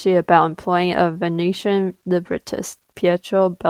about employing a Venetian librettist, Pietro